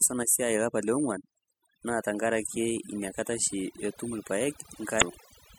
ale siai lapa le ong'uan naa tankarake inia kata shi etum lpaek nkare